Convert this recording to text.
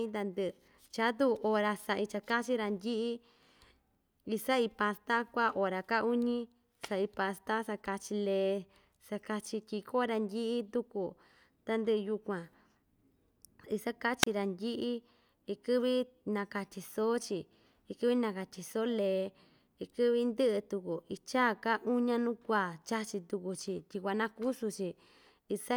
tandɨ'ɨ cha tuku ora sa'i chakachi randyi'i isa'i pasta ku'a ora ka uñi sa'i pasta saka‑chi lee saka‑chi tyi'í ko'o randyi'i tuku tandɨ'ɨ yukuan isaka‑chi randyi'i ikɨ'vɨ nakatye soo‑chi ikɨ'vɨ nakatye soo lee ikɨ'vɨ ndɨ'ɨ tuku icha ka uña nuu kua chachi tuku‑chi tyi kuanakusu‑chi isa'i